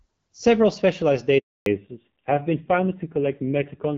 Several specialized databases have been founded to collect mitochondrial